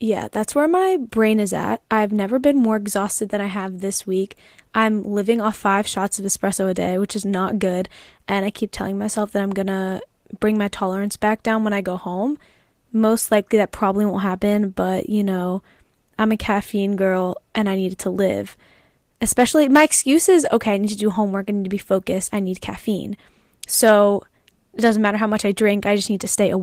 yeah, that's where my brain is at. I've never been more exhausted than I have this week. I'm living off five shots of espresso a day, which is not good. And I keep telling myself that I'm gonna bring my tolerance back down when I go home. Most likely that probably won't happen, but you know, I'm a caffeine girl and I need it to live especially my excuse is okay, I need to do homework, I need to be focused, I need caffeine. So it doesn't matter how much I drink, I just need to stay